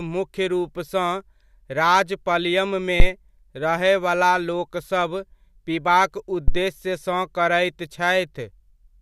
मुख्य रूपसँ राजपलयममे रहयवला लोकसभ पीबाक उद्देश्यसँ करैत छथि।